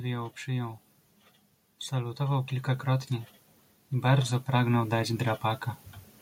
ją przyjął, salutował kilkakrotnie i bardzo pragnął dać drapaka."